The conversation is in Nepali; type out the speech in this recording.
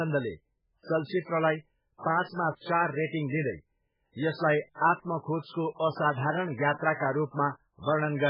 मसन्दले चलचित्रलाई पाँचमा चार रेटिङ दिँदै यसलाई 'आत्म खोजको असाधारण यात्रा'का रूपमा वर्णन